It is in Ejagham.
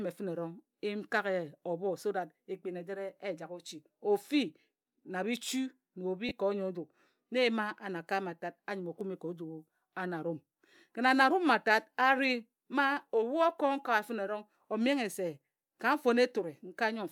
mme fǝne erong n kak ye obho so dat ekpin ejore e jak ochi. Ofi na bichu na obhi ka onyoe nju na eyima anae akae mma tat a nyǝm o kume ka ouju anearum. Kǝn anearum mma a ri mma obhu o ko nkae fǝne erong omenghe se ka mfone eture. Nkae nnyo